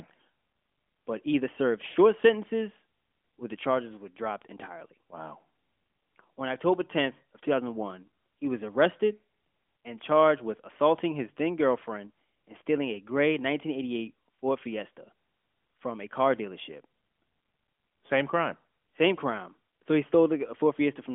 But either served short sentences or the charges were dropped entirely. Wow. On October 10th of 2001, he was arrested and charged with assaulting his then girlfriend and stealing a gray 1988 Ford Fiesta from a car dealership. Same crime. Same crime. So he stole the Ford Fiesta from